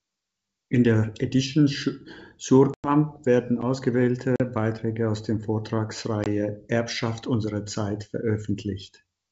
In der edition suhrkamp werden ausgewählte Beiträge aus der Vortragsreihe "Erbschaft unserer Zeit" veröffentlicht.